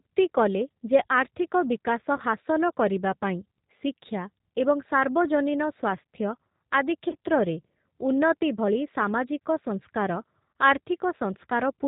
ଯୁକ୍ତିକଲେ ଯେ ଆର୍ଥିକ ବିକାଶ ହାସଲ କରିବା ପାଇଁ ଶିକ୍ଷା ଏବଂ ସାର୍ବଜନୀନ ସ୍ୱାସ୍ଥ୍ୟ ଆଦି କ୍ଷେତ୍ରରେ ଉନ୍ନତି ଭଳି ସାମାଜିକ ସଂସ୍କାର ଆର୍ଥିକ ସଂସ୍କାର